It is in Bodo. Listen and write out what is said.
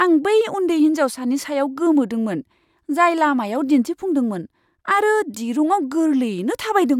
आं बै उन्दै हिन्जावसानि सायाव गोमोदोंमोन, जाय लामायाव दिन्थिफुंदोंमोन आरो दिरुङाव गोरलैयै थाबायदोंमोन!